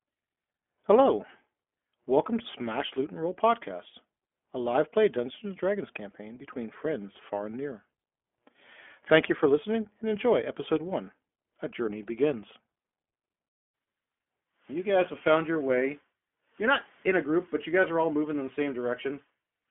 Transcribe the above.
Hello. Welcome to Smash Loot and Roll Podcast, a live play Dungeons & Dragons campaign between friends far and near. Thank you for listening and enjoy episode 1. A journey begins. You guys have found your way. You're not in a group, but you guys are all moving in the same direction.